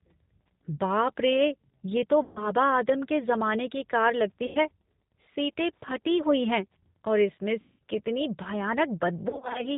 बाप रे! ये तो बाबा आदम के जमाने की कार लगती है। सीटें फटी हुई हैं और इसमें कितनी भयानक बदबू आ रही